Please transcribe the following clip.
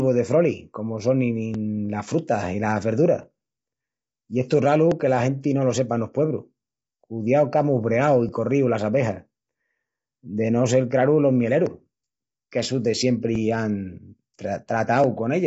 de frolis comu sonin las frutas i las verduras. I estu es ralu que la genti no lo sepa enos puebrus. Cudiau qu'amus breau i corríu las abejas. De no sel, craru, los mielerus, qu'essus de siempri án tra... tratau con